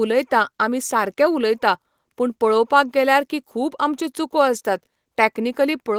उलयता आमी सारके उलयता पूण पळोवपाक गेल्यार की खूब आमच्यो चुको आसतात टॅकनिकली